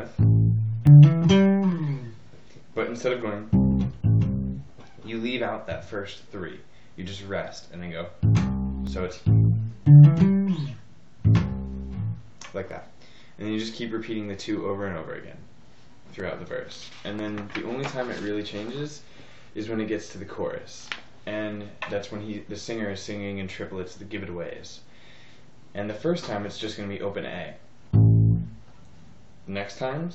with. But instead of going, you leave out that first three. You just rest and then go. So it's like that and you just keep repeating the two over and over again throughout the verse. And then the only time it really changes is when it gets to the chorus. And that's when he the singer is singing in triplets the give it aways. And the first time it's just going to be open A. next times